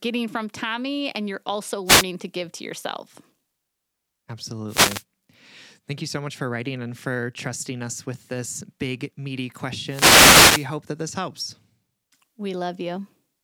getting from Tommy, and you're also learning to give to yourself. Absolutely. Thank you so much for writing and for trusting us with this big, meaty question. We hope that this helps. We love you.